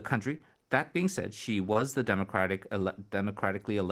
country. That being said, she was the democratic ele- democratically